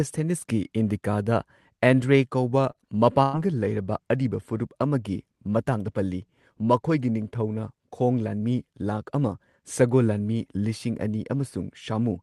ꯃꯦꯒꯥꯁꯊꯦꯅꯤꯁꯀꯤ ꯏꯟꯗꯤꯀꯥꯗ ꯑꯦꯟꯗ꯭ꯔꯦ ꯀꯧꯕ ꯃꯄꯥꯡꯒꯜ ꯂꯩꯔꯕ ꯑꯔꯤꯕ ꯐꯨꯔꯨꯞ ꯑꯃꯒꯤ ꯃꯇꯥꯡꯗ ꯄꯜꯂꯤ, ꯃꯈꯣꯏꯒꯤ ꯅꯤꯡꯊꯧꯅ ꯈꯣꯡ ꯂꯥꯟꯃꯤ ꯂꯥꯈ ꯑꯃ, ꯁꯒꯣꯜ ꯂꯥꯟꯃꯤ ,ꯂꯤꯁꯤꯡ ꯑꯅꯤ ꯑꯃꯁꯨꯡ ꯁꯥꯃꯨ